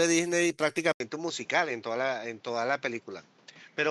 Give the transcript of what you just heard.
de Disney y prácticamente un musical en toda la, en toda la película. Pero